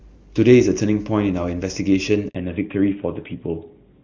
today is A turning point in our investigation and A victory for the people